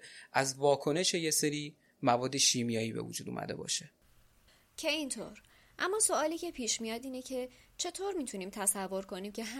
از واکنش یه سری مواد شیمیایی به وجود اومده باشه که اینطور اما سوالی که پیش میاد اینه که چطور میتونیم تصور کنیم که